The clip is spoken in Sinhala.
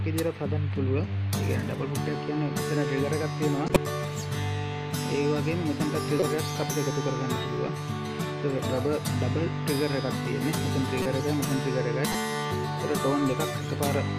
විදිහට හදන්න පුළුවන් ඒ කියන්නේ ඩබල් ෆුට් එකක් කියන්නේ මෙතන ට්‍රිගර් එකක් තියෙනවා ඒ වගේම මෙතනට ට්‍රිගර් එකක් අපිට එකතු කරගන්න පුළුවන් ඒක ඩබල් ඩබල් ට්‍රිගර් එකක් තියෙන්නේ මෙතන ට්‍රිගර් එකයි මෙතන ට්‍රිගර් එකයි ඒක ටෝන් එකක් එකපාර